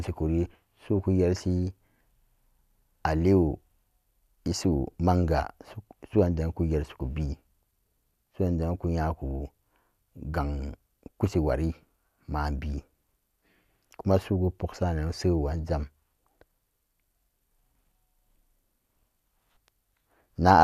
mumshikuri su'uku yelshi aliyu isuhu manga su'an deran yelshiku been su'an deran ku nyaku gang kushi wari ma'an been kuma su'uku poggsanan seywo'an jam na